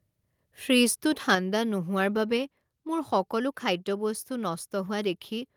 ফ্ৰিজটো ঠাণ্ডা নোহোৱাৰ বাবে মোৰ সকলো খাদ্যবস্তু নষ্ট হোৱা দেখি